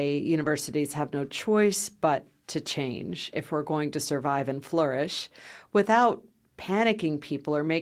universities have no choice but to change if we're going to survive and flourish without panicking people or making